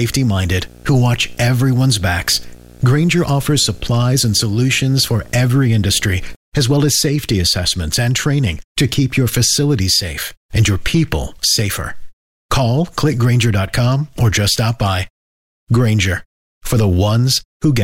safety minded who watch everyone's backs, Grainger offers supplies and solutions for every industry, as well as safety assessments and training to keep your facilities safe and your people safer. Call clickgrainger.com or just stop by. Grainger for the ones who get